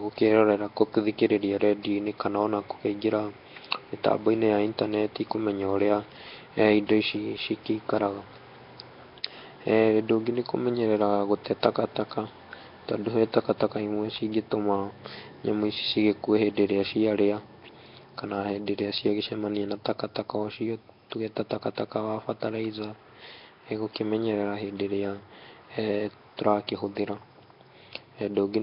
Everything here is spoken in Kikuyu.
gũgĩthikĩrĩria rendiũ-inĩ kana ona gũkĩingira mĩtambo-inĩ ya intaneti kũmenya ũrĩa indo ici cigĩikaraga . ũndũ ũngĩ nĩ kũmenyerera gũte takataka, tondũ he takataka ĩmwe cĩngĩtũma nyamũ ici cigĩkue hindĩ ĩrĩa ciarĩa, kana hĩndĩ ĩrĩa ciagicemania na takataka ũcio, tũge ta takataka wa fertilizer, nĩgũkĩmenyerera hĩndĩ ĩrĩa tũrakĩhũthĩra. Ũndũ ũngĩ